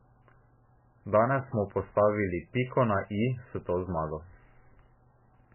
Danes smo postavili piko na i s to zmago.